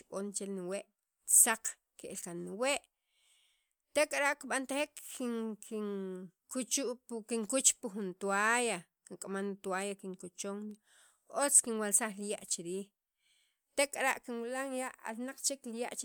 xib'on che niwee' saq ke'lkan niwee' tek'ara' kib'antajek kin kin kuchun kinkuch pi jun toalla kink'ama' ni toalla kinkuchon otz kinwalsaj li ya' chi riij tek'ara' kinwilan alnaq chek li ya' chi